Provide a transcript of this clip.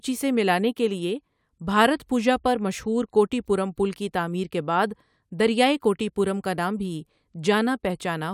کوچی سے ملانے کے لیے بھارتپوژا پر مشہور کوٹی پورم پل کی تعمیر کے بعد، دریائے کوٹی پورم کا نام بھی جانا پہچانا